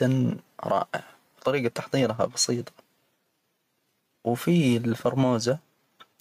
رائع، طريجة تحضيرها بسيطة، وفي الفرموزة،